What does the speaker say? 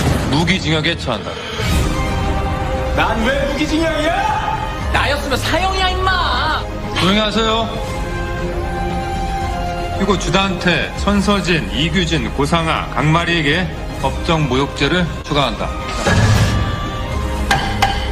무기징역에 처한다. 난 왜 무기징역이야? 나였으면 사형이야 임마. 조용히 하세요. 그리고 주단태, 천서진, 이규진, 고상아, 강마리에게 법정 모욕죄를 추가한다.